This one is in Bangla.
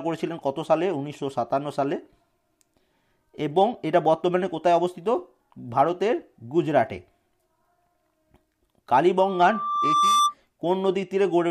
করেছিলেন কত সালে উনিশশো সালে এবং এটা বর্তমানে কোথায় অবস্থিত ভারতের গুজরাটে কালীবঙ্গান এটি কোন নদীর তীরে গড়ে